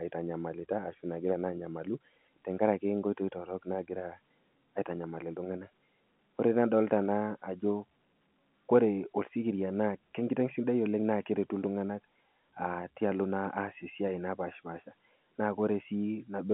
aitanyamalita ashu nagira naa anyamalu tenkarake inkoitoi torrok nagira aitanyamal iltung'ana ore nadolita ajo ore osikira naa kenkiteng sidai oleng naa keretu iltung'ana tialo naa aas esiai napaashipaasha naa ore sii nabo